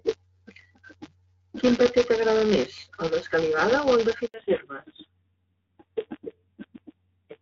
Quin paté t'agrada més, el d'escalivada o el de fines herbes?